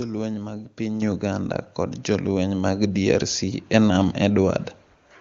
jolweny mag piny Uganda kod jolweny mag DRC e nam Edward